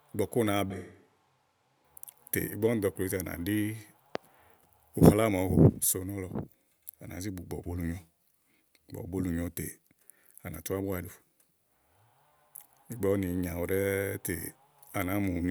ígbɔké ú náa be, tè ígbɔ úni dò ɔkle tè à nàɖì ùhláa màa ɔwɔ hò so nɔ̀lɔ, à nàá zi gbùgbɔ̀ bulùnyo. ígbɔ ɔwɔ bulùnyo tè à nà tù ábua ɖù. ígbɔ úni nyo awu ɖɛ́ɛ́ tè à nàáa mú ni